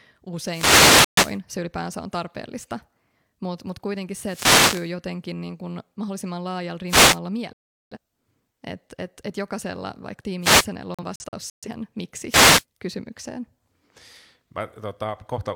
usein tai harvoin se ylipäänsä on tarpeellista. Mutta mut kuitenkin se, että se pysyy jotenkin niin kuin mahdollisimman laajalla rintamalla mielessä. Että et, et jokaisella vaikka tiimin jäsenellä on vastaus siihen, miksi kysymykseen. Mä, tota, kohta,